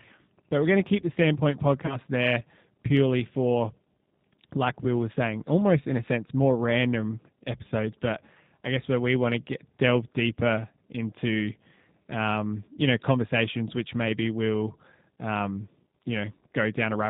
But we're going to keep the Standpoint podcast there purely for, like Will was saying, almost in a sense, more random episodes. But I guess where we want to get delve deeper into um, you know conversations which maybe will um, you know go down a rabbit